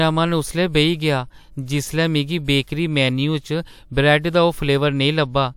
मन उसलै बेही गेआ जिसलै मिगी बेकरी मेन्यु च ब्रैड्ड दा ओह् फ्लेवर नेईं लब्भा